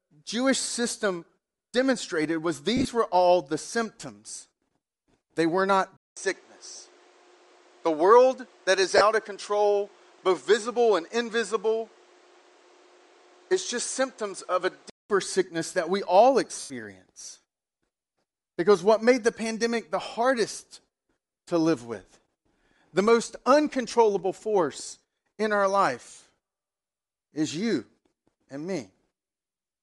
Jewish system demonstrated was these were all the symptoms. They were not the sickness. The world that is out of control, both visible and invisible, is just symptoms of a deeper sickness that we all experience. Because what made the pandemic the hardest to live with, the most uncontrollable force in our life, is you and me.